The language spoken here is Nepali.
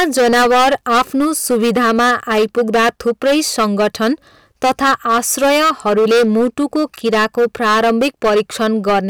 जनावर आफ्नो सुविधामा आइपुग्दा थुप्रै संगठन तथा आश्रयहरूले मुटुको किराको प्रारम्भिक परीक्षण